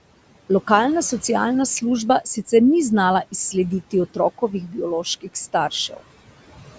Lokalna socialna služba sicer ni znala izslediti otrokovih bioloških staršev.